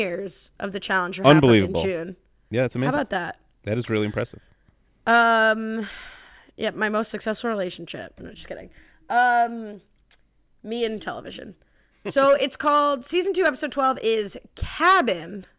years of the challenge. Unbelievable. In June. Yeah, that's amazing. How about that? That is really impressive. Um, yeah, my most successful relationship. No, just kidding. Um, me and television. So it's called season two, episode 12 is Cabin.